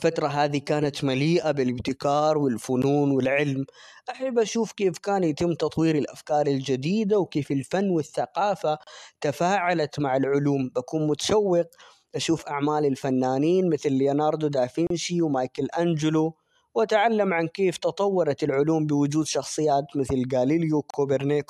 الفترة هذي كانت مليئة بالابتكار ،والفنون ،والعلم ،أحب أشوف كيف كان يتم تطوير الأفكار الجديدة وكيف الفن والثقافة تفاعلت مع العلوم، بكون متشوق أشوف أعمال الفنانين مثل: ليوناردو دافنشي ،ومايكل أنجلو ،وأتعلم عن كيف تطورت العلوم بوجود شخصيات مثل جاليليو كوبرنيكوس.